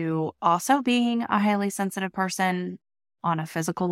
to also being a highly sensitive person on a physical